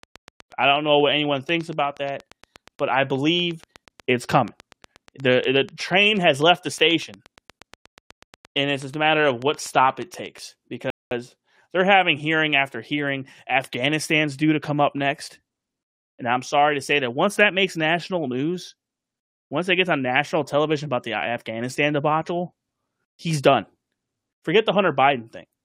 I don't know what anyone thinks about that, but I believe it's coming. The the train has left the station. And it's just a matter of what stop it takes because they're having hearing after hearing. Afghanistan's due to come up next. And I'm sorry to say that once that makes national news, once it gets on national television about the Afghanistan debacle, he's done. Forget the Hunter Biden thing